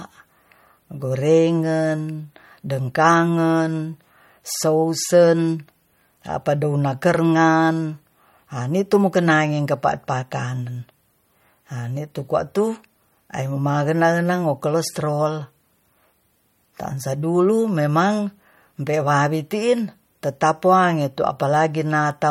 gorenggen dengkanggen sousen apa donga nakengerngan a nitu mokenai kepa-paakan anitu kwatu aing mangenenang-ngenang wo kolestrol taansa dulu memang mpe wawi tiin tetap wange tu apalagi natal